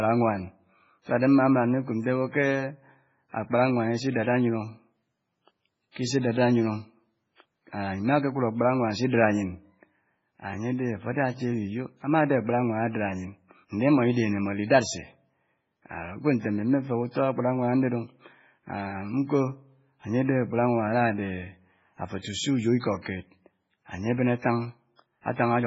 ákpáráwán ndád dè mmà máná ndikòb ntè ábò ké ákpáráwán isi dád á áyén o k'isi dád á áyén o ámá kè kud ákpáráwán isi dád áyén ányè adè áfò ádá áshè ábò iyò ámádè ákpáráwán ádád áyén ndè mmò idèn ámmò álĩdád sé? Ágwò nté mi, mmé fèhè utò ákpáráwán ándédé o, nkò ányè bèn átáng, átáng áyòhò